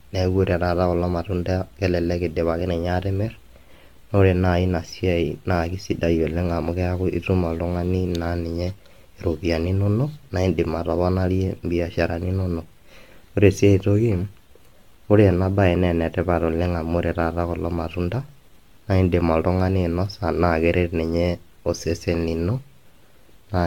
neeku kelelek eidipaki ninye aatimirr na ore naaji ina siai naa keisidai amuu keku itum oltungani naa ninye ropiyiani inonok naa idim atoponarie naa mbiasharani inonok ,ore sii aitoki, ore ena baye naa ene ipat oleng amu ore taata kulo matunda naa indimmoltungani ainosa naa keret ninye osesen lino naa